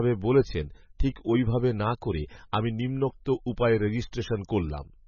বলেছেন, ঠিক ঐভাবে না করে আমি নিম্নোক্ত উপায়ে রেজিষ্ট্রেশন করলাম